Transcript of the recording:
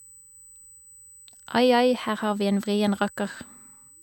Ai ai, her har vi en vrien rakker.